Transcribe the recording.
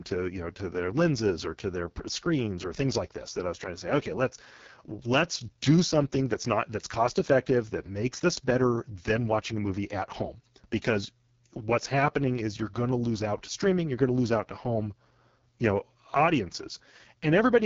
to you know, to their lenses or to their screens or things like this. That I was trying to say, okay, let's let's do something that's not that's cost effective that makes this better than watching a movie at home because what's happening is you're going to lose out to streaming, you're going to lose out to home, you know, audiences. And everybody